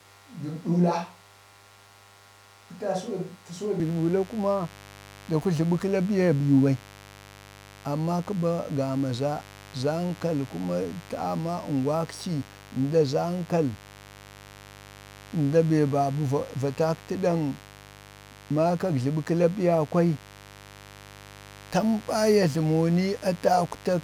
dək ɗula. kəkwtaa təsəwa dək dula kuma da jlaɓi kalapiya ya bəɗyuu bai, amma kə ba gama za zə'ankal kuma dama aŋgwakci ənda zə'ankal anda bee va makaŋ jlaɓo kəlapiya kwai tam ɓa ya jləmuu ni atəkwta